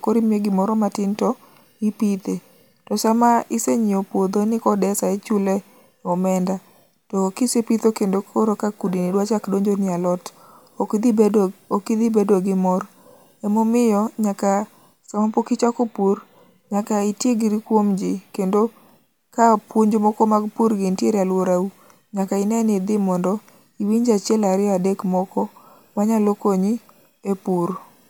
koro imiye gimoro matin to ipithe. To sama isenyieo puodho nikodesa ni ichule omenda, to kisepitho kendo koro ka kudni dwa chak donjo ni e alot, ok dhi bedo ok idhi bedo gi mor. Emomiyo sama pok ichako pur, nyaka itiegri kuom ji kendo ka puonj moko mag por nitiere e alworau, nyaka ine ni idhi mondo iwinj achiel ariyo adek moko ma nyalo konyi e puro.